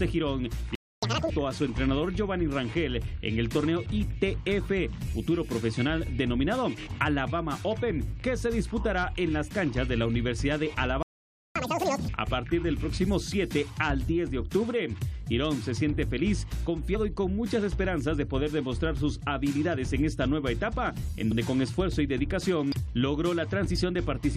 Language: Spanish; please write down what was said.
Girón viajará junto a su entrenador Giovanni Rangel en el torneo ITF, futuro profesional denominado Alabama Open, que se disputará en las canchas de la Universidad de Alabama, Estados Unidos, a partir del próximo 7 al 10 de octubre. Girón se siente feliz, confiado y con muchas esperanzas de poder demostrar sus habilidades en esta nueva etapa, en donde con esfuerzo y dedicación logró la transición de participar